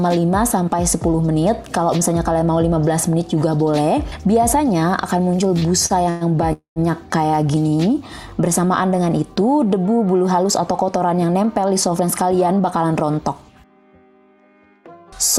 5 sampai 10 menit. Kalau misalnya kalian mau 15 menit juga boleh. Biasanya akan muncul busa yang banyak kayak gini. Bersamaan dengan itu, debu, bulu halus atau kotoran yang nempel di softlens kalian bakalan rontok. So